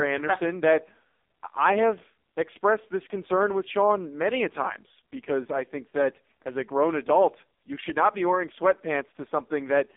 Anderson that I have expressed this concern with Sean many a times because I think that as a grown adult, you should not be wearing sweatpants to something that